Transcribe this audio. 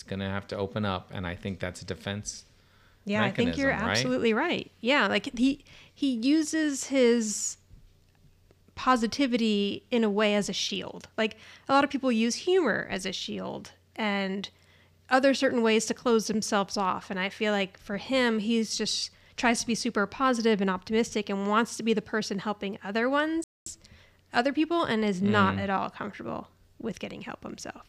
going to have to open up, and I think that's a defense. Yeah, I think you're right? absolutely right. Yeah, like he he uses his positivity in a way as a shield. Like a lot of people use humor as a shield and other certain ways to close themselves off. And I feel like for him, he's just tries to be super positive and optimistic and wants to be the person helping other ones, other people, and is mm. not at all comfortable with getting help himself.